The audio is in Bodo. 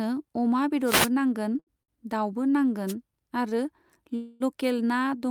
अमा बेदरबो नांगोन दाउबो नांगोन आरो लकेल ना